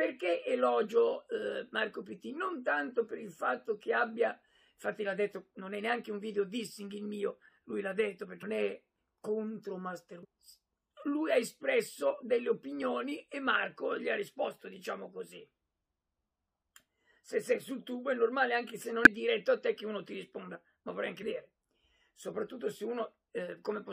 perché elogio eh, Marco Pitti? Non tanto per il fatto che abbia, infatti l'ha detto, non è neanche un video dissing il mio, lui l'ha detto perché non è contro Master Lui ha espresso delle opinioni e Marco gli ha risposto, diciamo così. Se sei sul tubo è normale anche se non diretto a te che uno ti risponda, ma vorrei anche vedere soprattutto se uno, eh, come posso